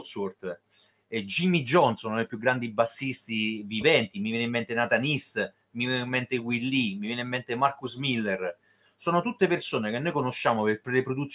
Notsworth e Jimmy Johnson, uno dei più grandi bassisti viventi, mi viene in mente Nathan East, mi viene in mente Will Lee, mi viene in mente Marcus Miller, sono tutte persone che noi conosciamo per le produzioni